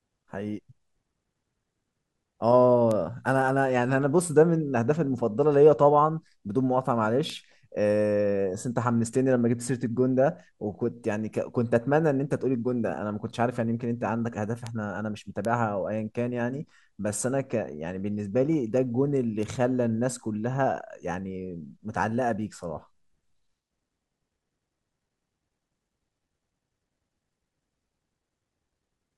حقيقي اه انا انا يعني انا بص ده من الاهداف المفضله ليا طبعا بدون مقاطعه معلش آه، بس انت حمستني لما جبت سيره الجون ده وكنت يعني ك- كنت اتمنى ان انت تقول الجون ده انا ما كنتش عارف يعني يمكن انت عندك اهداف احنا انا مش متابعها او ايا كان يعني بس انا ك يعني بالنسبه لي ده الجون اللي خلى الناس كلها يعني متعلقه بيك صراحه